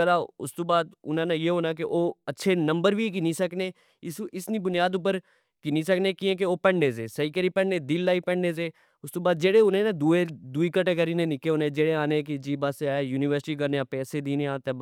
گلہ استو بعد انا نا اے ہونا کہ او اچھے نمبر وی کنی سکنے اس نی بنیاد اپر کنی سکنے کیاکہ او پڑنے سے سئی کری پڑنے دل لوئی پڑنے سے اس تو بعد جیڑے ہونے نا دوئی کیٹاگری ہونے نکے ہونے جیڑے آحنے کہ بس اہہ یونیورسٹی گنے آ پہ سی دینے آتہ